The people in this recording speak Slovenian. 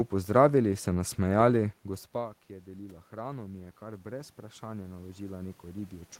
pozdravili, se nasmejali, gospa, ki je delila hrano, mi je kar brez vprašanja naložila neko ribjo čorbo